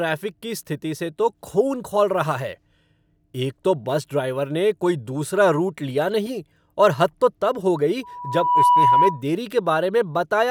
Traffic की स्थिति से तो खून खौल रहा है। एक तो बस ड्राइवर ने कोई दूसरा रूट लिया नहीं, और हद तो तब हो गई जब उसने हमें देरी के बारे में बताया